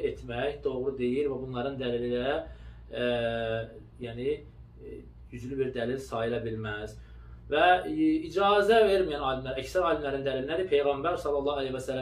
etmək doğru deyil və bunların dəlillə e, yəni E, güclü bir dəlil sayıla bilməz. Və e, icazə verməyən alimlər, əksər alimlərin dəlilləri Peyğəmbər sallallahu aleyhi və səlləmin